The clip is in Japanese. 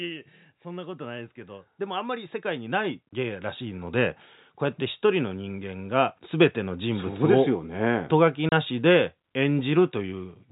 そんなことないですけどでもあんまり世界にない芸らしいのでこうやって一人の人間が全ての人物を、ね、とがきなしで演じるという